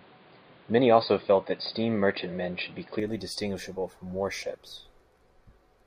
Many also felt that steam merchantmen should be clearly distinguishable from warships.